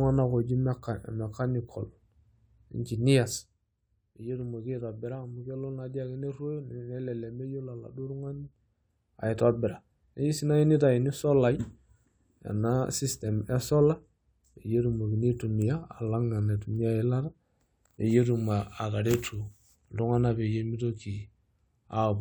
tunganak oji e mechanic mechanical engineers peyie etumoki aitobira amu kelo naa doi ake neruoyo ,nelelek meyiolo oladuoo tungani aitobiraa. keyieu si naji neitayuni solai ena system e solar peyie etumokini aitumia alang naitumia eilata peyie etum ataretu iltunganak peyie mitoki apuo